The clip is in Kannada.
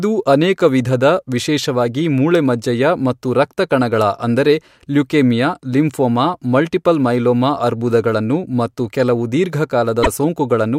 ಇದು ಅನೇಕ ವಿಧದ, ವಿಶೇಷವಾಗಿ ಮೂಳೆ ಮಜ್ಜೆಯ ಮತ್ತು ರಕ್ತ ಕಣಗಳ ಅಂದರೆ, ಲ್ಯುಕೇಮಿಯಾ, ಲಿಂಫೋಮಾ, ಮಲ್ಟಿಪಲ್ ಮೈಲೋಮಾ ಅರ್ಬುದಗಳನ್ನು, ಮತ್ತು ಕೆಲವು ದೀರ್ಘಕಾಲದ ಸೋಂಕುಗಳನ್ನು